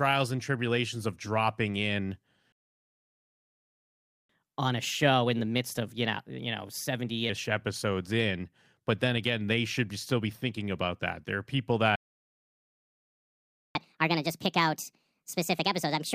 trials and tribulations of dropping in on a show in the midst of you know you know 70-ish episodes in but then again they should be still be thinking about that there are people that are going to just pick out specific episodes i'm sure